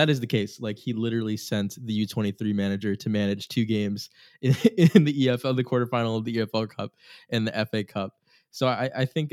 that is the case. Like he literally sent the U23 manager to manage two games in, in the EFL, the quarterfinal of the EFL Cup and the FA Cup. So I, I think